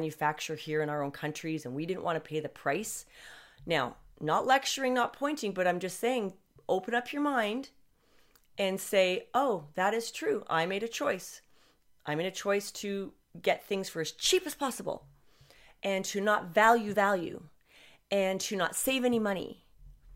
manufacture here in our own countries and we didn't want to pay the price. Now, not lecturing, not pointing, but I'm just saying open up your mind and say, oh, that is true. I made a choice. I made a choice to get things for as cheap as possible and to not value value and to not save any money.